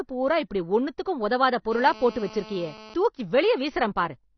பூரா இப்படி ஒண்ணுத்துக்கும் உதவாத பொருளா போட்டு வச்சுருக்கியே, தூக்கி வெளிய வீசுறேன் பாரு.